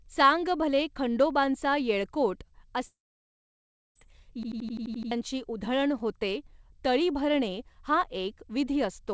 चांगभले खंडोबांचा येळकोट असा भंडाऱ्यांची उधळण होते तळी भरणे हा एक विधी असतो.